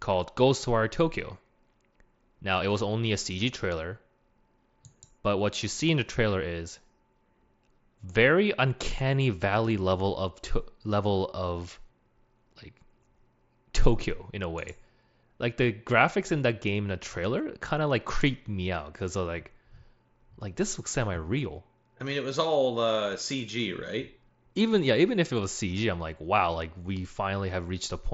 called Ghostwire Tokyo. Now, it was only a CG trailer, but what you see in the trailer is very uncanny valley level of to- level of like Tokyo in a way. Like the graphics in that game in the trailer kind of like creeped me out because like like this looks semi real. I mean, it was all uh, CG, right? Even yeah, even if it was CG, I'm like, wow, like we finally have reached a point